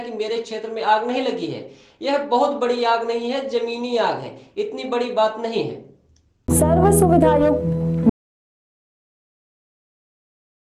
कि मेरे क्षेत्र में आग नहीं लगी है यह बहुत बड़ी आग नहीं है जमीनी आग है इतनी बड़ी बात नहीं है सर्व सुविधा में